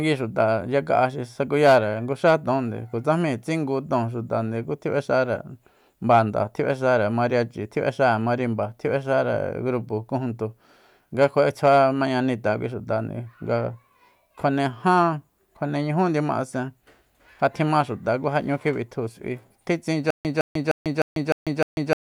b'engui xuta yaka'a xi sakuyare nguxa tonde kutsajmée tsingu ton xutande ku tjib'exare banda tjib'exare mariachi tjib'exare marinba tjib'exare grupo cojunto nga kjua'etsjua mañanita kui xuta nga kjuanejan kjuane ñujú ndiuma'asen ja tjima xuta ku n'ñu kjibitju s'ui tji tsin